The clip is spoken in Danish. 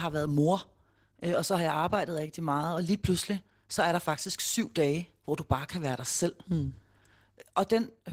har været mor, øh, og så har jeg arbejdet rigtig meget, og lige pludselig, så er der faktisk syv dage, hvor du bare kan være dig selv. Hmm. Og den